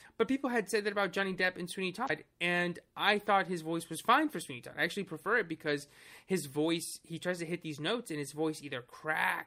but people had said that about Johnny Depp and Sweeney Todd, and I thought his voice was fine for Sweeney Todd. I actually prefer it because his voice he tries to hit these notes, and his voice either cracks